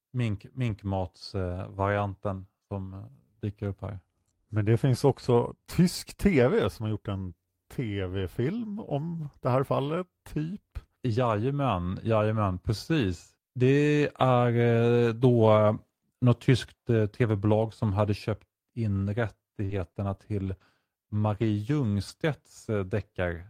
mink, minkmatsvarianten som eh, dyker upp här. Men det finns också tysk tv som har gjort en tv-film om det här fallet, typ? Jajamän, jajamän, precis. Det är eh, då eh, något tyskt tv-bolag som hade köpt in rättigheterna till Marie Ljungstedts